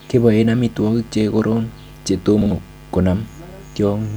Kebaen amitwogik che koron che tom konam tiongik.